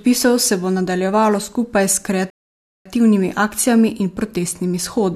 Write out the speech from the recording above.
podpisov se bo nadaljevalo skupaj s kreativnimi akcijami in protestnimi shodi.